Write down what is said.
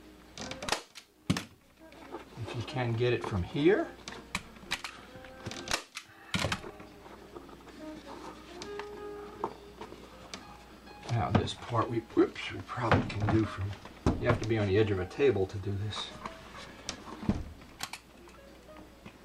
If you can get it from here. Now this part we, whoops, we probably can do from, you have to be on the edge of a table to do this.